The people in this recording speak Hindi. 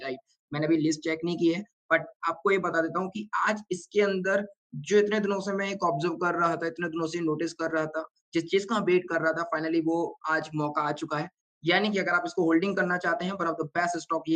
राइट मैंने अभी लिस्ट चेक नहीं की है बट आपको ये बता देता हूँ कि आज इसके अंदर जो इतने दिनों से मैं एक ऑब्जर्व कर रहा था इतने दिनों से नोटिस कर रहा था जिस चीज का वेट कर रहा था फाइनली वो आज मौका आ चुका है यानी कि अगर आप इसको होल्डिंग करना चाहते हैं वन द बेस्ट स्टॉक ये